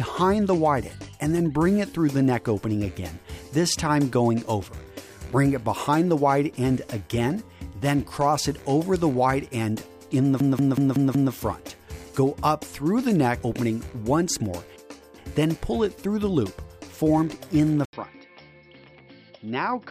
behind the wide end, and then bring it through the neck opening again, this time going over bring it behind the wide end again, then cross it over the wide end in the front. Go up through the neck opening once more, then pull it through the loop formed in the front. Now comes the tricky